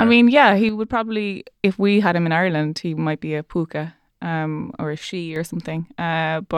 I mean, yeah, he would probably if we had him in Ireland, he might be a Puka. Um, or a she or something. Uh, but